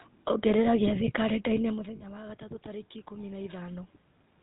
ongerera gĩathĩ karenda-inĩ mweri wa gatatũ tarĩki ikũmi na ithano